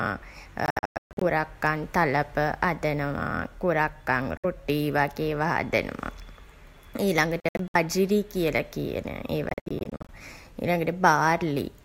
කුරක්කන් තලප හදනවා. කුරක්කන් රොටි වගේ ඒවා හදනවා. ඊළඟට බජිරි කියලා කියන ඒවා තියනවා. ඊළඟට බාර්ලි.